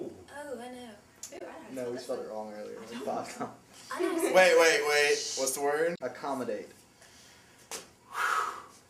Oh, I know. Ooh, I know no, we spelled it wrong earlier. like wait, wait, wait. What's the word? Accommodate.